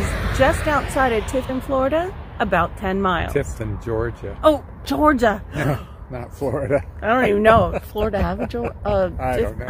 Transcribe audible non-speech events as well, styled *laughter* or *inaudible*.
just outside of Tifton, Florida, about 10 miles. Tifton, Georgia. Oh, Georgia. *laughs* Not Florida. *laughs* I don't even know. Florida have a Georgia? Uh, I don't know.